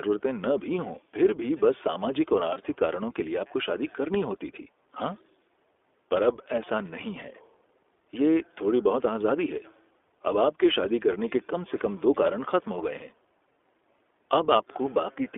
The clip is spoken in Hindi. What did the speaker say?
जरूरतें न भी हों फिर भी बस सामाजिक और आर्थिक कारणों के लिए आपको शादी करनी होती थी हाँ पर अब ऐसा नहीं है ये थोड़ी बहुत आज़ादी है अब आपके शादी करने के कम से कम दो कारण खत्म हो गए हैं अब आपको बाकी